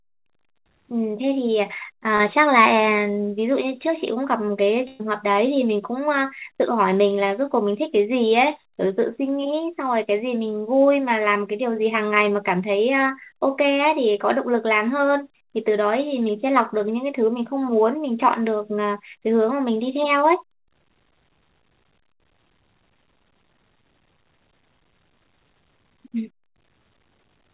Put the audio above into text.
Ừ, thế thì à, chắc là à, ví dụ như trước chị cũng gặp một cái trường hợp đấy thì mình cũng à, tự hỏi mình là rốt cuộc mình thích cái gì ấy rồi tự suy nghĩ xong rồi cái gì mình vui mà làm cái điều gì hàng ngày mà cảm thấy à, ok ấy, thì có động lực làm hơn thì từ đó thì mình sẽ lọc được những cái thứ mình không muốn mình chọn được à, cái hướng mà mình đi theo ấy Ừ.